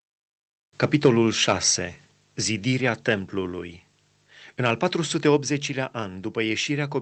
Capitolul 6. Zidirea templului în al 480-lea an, după ieșirea